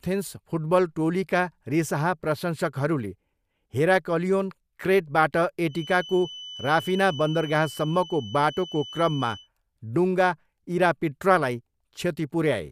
Athens football टोलीका रिसाहा प्रशंसकहरूले हेराकलियोन, क्रेटबाट एटिकाको राफिना बन्दरगाहसम्मको बाटोको क्रममा डुङ्गा 'इरापिट्रा'लाई क्षति पुऱ्याए।